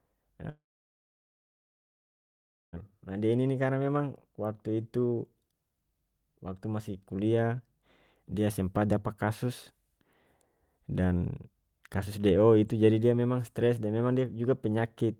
nah dia ini karna memang waktu itu waktu masih kuliah dia sempat dapa kasus dan kasus do itu jadi dia memang stres deng memang dia juga penyakit